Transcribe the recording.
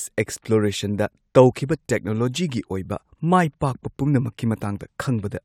ꯑꯦꯛꯁꯄ꯭ꯂꯣꯔꯦꯁꯟꯗ ꯇꯧꯈꯤꯕ ꯇꯦꯛꯅꯣꯂꯣꯖꯤꯒꯤ ꯑꯣꯏꯕ ꯃꯥꯏꯄꯥꯛꯄ ꯄꯨꯝꯅꯃꯛꯀꯤ ꯃꯇꯥꯡꯗ ꯈꯪꯕꯗ